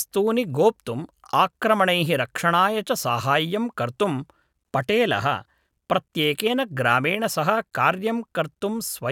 गोप्तुम्, आक्रमणैः रक्षणाय च साहाय्यम् कर्तुं, पटेलः, प्रत्येकेन ग्रामेण सह कार्यं कर्तुं